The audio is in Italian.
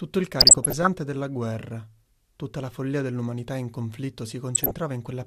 tutto il carico pesante della guerra. Tutta la follia dell'umanità in conflitto si concentrava in